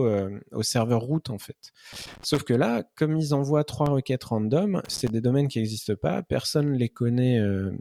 euh, au serveur route en fait. Sauf que là, comme ils envoient trois requêtes random, c'est des domaines qui n'existent pas, personne les connaît euh,